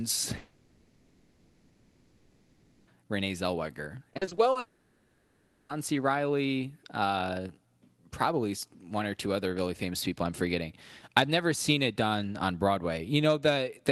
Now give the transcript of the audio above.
Renee Zellweger, as well John C. Reilly, uh, probably one or two other really famous people I'm forgetting. I've never seen it done on Broadway. You know the